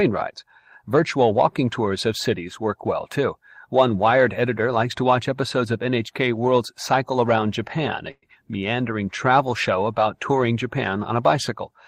rides. Virtual walking tours of cities work well too. One Wired editor likes to watch episodes of NHK World's Cycle Around Japan, a meandering travel show about touring Japan on a bicycle.